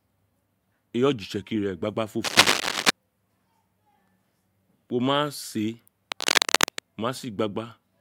eyi oje itsekiri igagbafofo wo ma se wo ma se igbagba